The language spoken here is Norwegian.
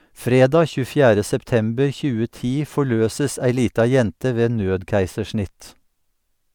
Fredag 24. september 2010 forløses ei lita jente ved nødkeisersnitt.